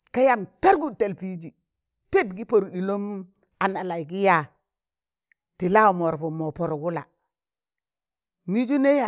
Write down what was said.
ka yamb tụrgụd tẹll pịịzi,̣ pịp gị pọdụk ɗilọm ana laị gị ya tị lawọn wọrọpụm mọ pụdụk wụla, mịịzụnẹ ya